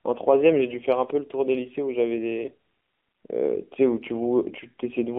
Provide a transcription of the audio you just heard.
en troisième, j'ai dû faire un peu le tour des lycées où j'avais des, euh, tu sais, où tu vou- tu t'essayais de